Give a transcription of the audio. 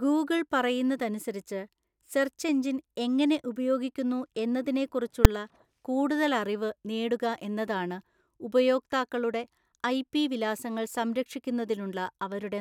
Google പറയുന്നതനുസരിച്ച്, search engine എങ്ങനെ ഉപയോഗിക്കുന്നു എന്നതിനെക്കുറിച്ചുള്ള കൂടുതൽ അറിവ് നേടുക എന്നതാണ് ഉപയോക്താക്കളുടെ ഐപി വിലാസങ്ങൾ സംരക്ഷിക്കുന്നതിനുള്ള അവരുടെ